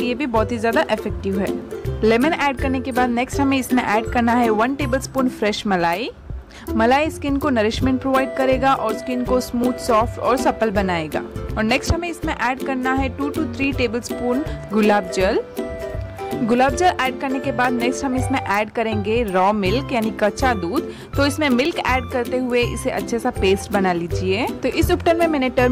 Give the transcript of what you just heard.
लिए भी बहुत ही ज़्यादा इफेक्टिव है लेमन ऐड करने के बाद नेक्स्ट हमें इसमें ऐड करना है वन टेबल स्पून फ्रेश मलाई मलाई स्किन को नरिशमेंट प्रोवाइड करेगा और स्किन को स्मूथ सॉफ्ट और सपल बनाएगा और नेक्स्ट हमें इसमें ऐड करना है two to three tablespoon गुलाब जल गुलाब जल ऐड करने के बाद नेक्स्ट हम इसमें ऐड करेंगे रॉ मिल्क यानी कच्चा दूध तो इसमें मिल्क ऐड करते हुए इसे अच्छे सा पेस्ट बना लीजिए तो इस उपटन में मैंने